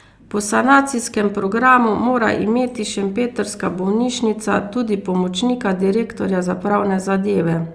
Po sanacijskem programu mora imeti šempetrska bolnišnica tudi pomočnika direktorja za pravne zadeve.